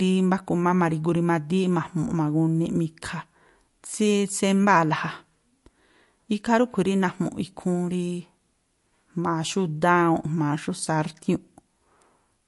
rí mbáku má ma̱ri̱gu rimadííꞌ ma̱jmuꞌ ma̱guniꞌ, mi̱kha, tsííí tsiémbáa̱la, ikhaa rúꞌkhui̱ rí najmu̱ꞌ ikhúún rí jma̱a xú dawu̱nꞌ jma̱a xú sartiúnꞌ.